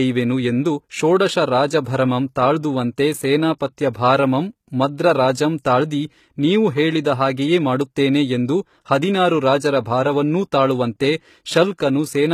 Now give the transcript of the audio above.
ಎಂದು ಷೋಡಶ ರಾಜಭರಮಂ ತಾಳ್ದುವಂತೆ ಸೇನಾಪತ್ಯಭಾರಮಂ ಮದ್ರರಾಜಂ ತಾಳ್ದಿ ನೀವು ಹೇಳಿದ ಹಾಗೆಯೇ ಮಾಡುತ್ತೇನೆ ಎಂದು ಹದಿನಾರು ರಾಜರ ಭಾರವನ್ನೂ ತಾಳುವಂತೆ ಶಲ್ಕನು